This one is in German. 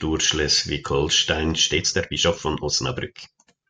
Schleswig-Holstein stets der Bischof von Osnabrück.